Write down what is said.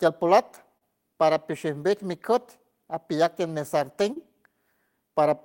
tial polat para peshimbecj mikot apillarke mi sarten para